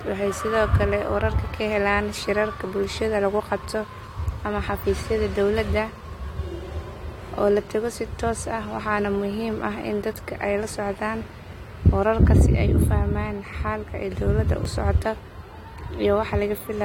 waxay sidoo kale wararka ka helaan shirarka bulshada lagu qabto ama xafiisyada dowladda oo la tago si toos ah. Waxaana muhiim ah in dadka ay la socdaan wararka si ay u fahmaan halka ay dowladda u socoto iyo waxa laga